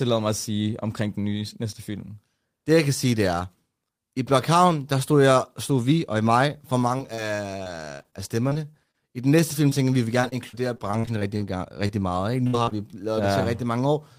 tillade mig at sige omkring den nye næste film? Det, jeg kan sige, det er, i Blokhavn, der stod, jeg, stod vi og i mig for mange af, af stemmerne. I den næste film tænker vi, vi vil gerne inkludere branchen rigtig, rigtig meget. Ikke? Nu har vi lavet det så rigtig mange år,